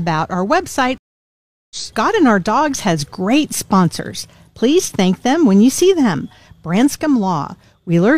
about our website God and Our Dogs has great sponsors. Please thank them when you see them. Branscom Law, Wheeler's